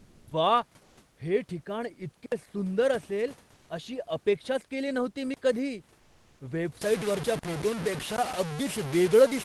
व्वा! हे ठिकाण इतके सुंदर असेल अशी अपेक्षाच केली नव्हती मी कधी. वेबसाईटवरच्या फोटोंपेक्षा अगदीच वेगळं दिसतंय